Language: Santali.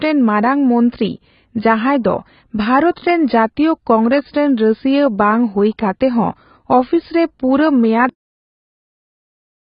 ᱨᱮᱱ ᱢᱟᱨᱟᱝ ᱢᱚᱱᱛᱨᱤ, ᱡᱟᱸᱦᱟᱭ ᱫᱚ ᱵᱷᱟᱨᱛ ᱨᱮᱱ ᱡᱟᱹᱛᱤᱭᱚ ᱠᱚᱝᱜᱨᱮᱥ ᱨᱮᱱ ᱨᱟᱹᱥᱭᱟᱹ ᱵᱟᱝ ᱦᱩᱭ ᱠᱟᱛᱮᱦᱚᱸ ᱟᱹᱯᱷᱤᱥᱨᱮ ᱯᱩᱨᱟᱹ ᱢᱮᱭᱟᱫ ᱦᱟᱛᱟᱣ